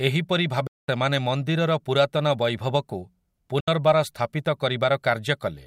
ଏହିପରି ଭାବେ ସେମାନେ ମନ୍ଦିରର ପୁରାତନ ବୈଭବକୁ ପୁନର୍ବାର ସ୍ଥାପିତ କରିବାର କାର୍ଯ୍ୟ କଲେ ।